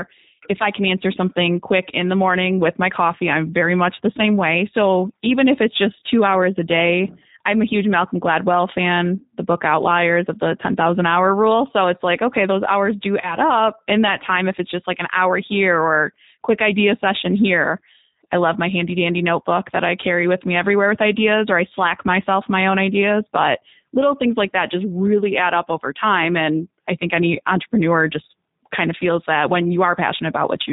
if I can answer something quick in the morning with my coffee, I'm very much the same way. So even if it's just two hours a day, I'm a huge Malcolm Gladwell fan, the book Outliers of the 10,000 hour rule. So it's like, okay, those hours do add up. In that time, if it's just like an hour here or quick idea session here, I love my handy dandy notebook that I carry with me everywhere with ideas, or I slack myself my own ideas. But little things like that just really add up over time. And I think any entrepreneur just kind of feels that when you are passionate about what you